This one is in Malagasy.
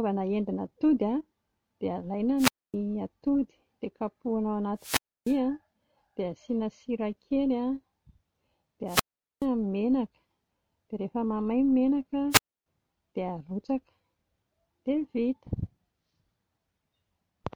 endin'atody a dia alaina atody dia kapohana ao anaty vilia dia asiana sira kely dia ny menaka, dia rehefa mahamay ny menaka dia arotsaka dia vita